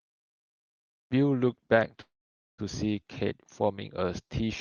Bill looked back to see Kate forming a T-shape